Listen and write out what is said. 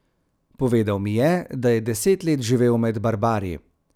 Povedal mi je, da je deset let živel med barbari.